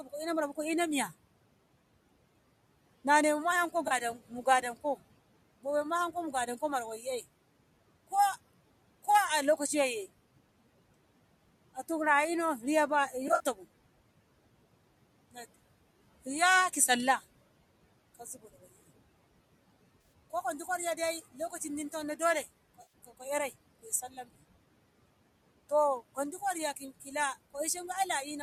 ko ina miya na nemuma yanko gadanko bowommima yanko mugadonko mara wayye ko- ko a lokaci yoyye a tom ra'ayino riyaba yoto bu nan- riya ki sallah kauso bono wayye koka dukno riyadai lokcinninto dole k- ko eray ku'e sallammi to ko duko riya kila k ishe go'ila ina